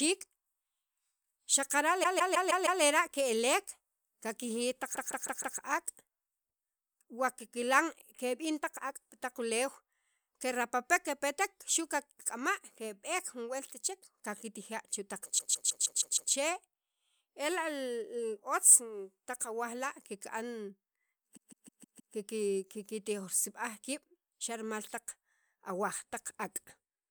xiik' xaqara' rlera' ke'lek kakjiyij taq ak' wa kikilan keb'in taq ak' puleew kerapapek kepetek xu' kikk'ama keb'ek jun welt chek kaktija' chu' taq chee' ela otz taq awaj la' kikan kik kiti'b'irsaj kiib' xa' rimal taq awaj taq ak'.